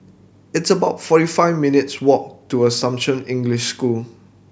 it's about forty five minutes' walk to Assumption English School